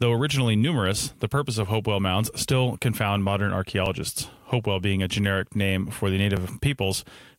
Though originally numerous, the purpose of Hopewell Mounds still confound modern archaeologists, Hopewell being a generic name for the native peoples